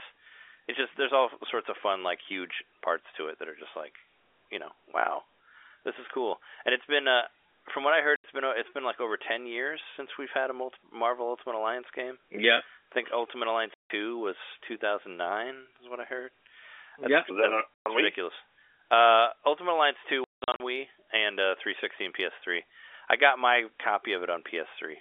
it's it's just there's all sorts of fun like huge parts to it that are just like you know wow this is cool and it's been uh from what I heard it's been uh, it's been like over ten years since we've had a multi- Marvel Ultimate Alliance game yeah I think Ultimate Alliance two was 2009 is what I heard that's, yeah that's, that that's ridiculous uh Ultimate Alliance two was on Wii and uh 360 and PS3 I got my copy of it on PS3,